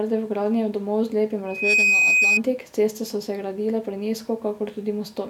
v gradnje domov z lepim razgledom na Atlantik, ceste so se gradile prenizko kakor tudi mostovi.